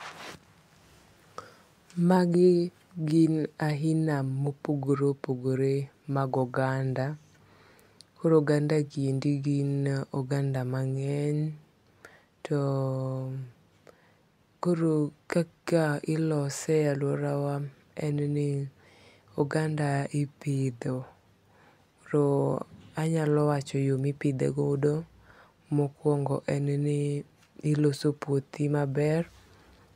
Magi gin ahina mopogore opogore mag oganda. Koro oganda gi endi gin oganda mong'eny. To koro kaka ilose e aluora wa en ni oganda ipidho. Koro anyalo wacho yo mipidhe godo. Mokwongo en ni iloso puothi maber.